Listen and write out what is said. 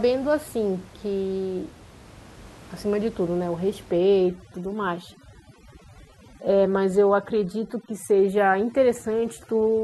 assim que, acima de tudo, né, o respeito e tudo mais. É, mas eu acredito que seja interessante tu